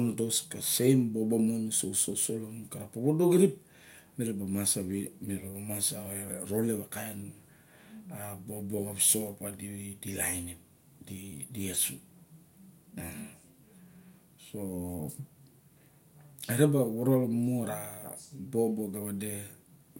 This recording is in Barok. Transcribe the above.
onodos ka same bobo mon uso, uso, uso kara popodo kirip mi raba mas a vet mi raba mas a ralep a kain bobo ka visok opa di, lain di esu. e taba vovoro mu a ra bobo ga vade,